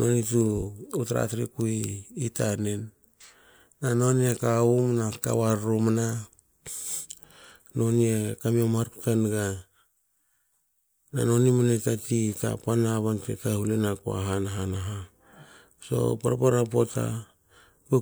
Noni tu tra- triku i tanen na noni u kawu mna kawu a rrumna. noni e kami a markoto a niga na noni mene tati tapana bante tahul enuku tra ha na ha na ha so, par- para pota ko